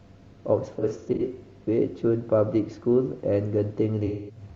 Oxford Street Pei Chun Public School and Genting Link